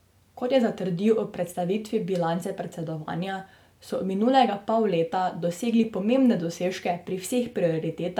Kot je zatrdil ob predstavitvi bilance predsedovanja, so v minulega pol leta dosegli pomembne dosežke pri vseh prioritetah,